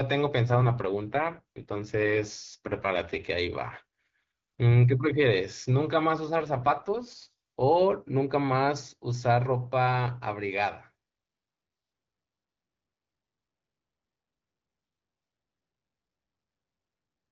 ya tengo pensada una pregunta. Entonces, prepárate que ahí va. Mm, ¿Qué prefieres? ¿Nunca más usar zapatos o nunca más usar ropa abrigada?